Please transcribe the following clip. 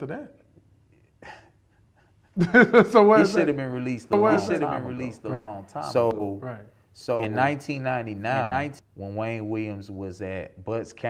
that. so what? It should have been released a long time ago. Right. So, in 1999, when Wayne Williams was at Butts